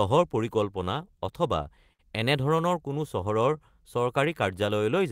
চহৰ পৰিকল্পনা অথবা এনেধৰণৰ কোনো চহৰৰ চৰকাৰী কাৰ্যালয়লৈ